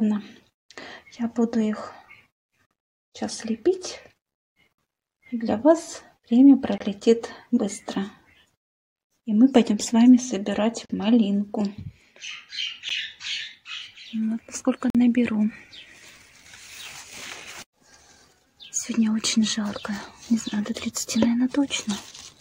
Ладно, я буду их сейчас лепить. Для вас время пролетит быстро. И мы пойдем с вами собирать малинку. Вот сколько наберу. Сегодня очень жарко. Не знаю, до 30, наверное, точно.